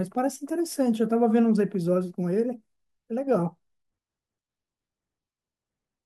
mas parece interessante. Eu tava vendo uns episódios com ele. É legal.